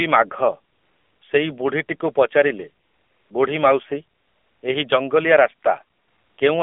ମାଘ, ସେଇ ବୁଢ଼ୀଟିକୁ ପଚାରିଲେ, ବୁଢ଼ୀମାଉସୀ, ଏହି ଜଙ୍ଗଲିଆ ରାସ୍ତା, କେଉଁ